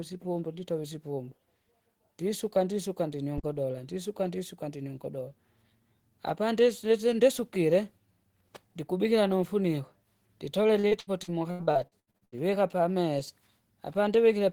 isipumbwa nditove isipumpu nditove isipumbu, ndisuka ndisuka ndinyongodolandisuka ndisuka ndinyongodola apa ndisi- sizi- ndisukile, ndikubikira numfuniko, nditole ilietipoti mukabati, ndivika pamesa, apandivikire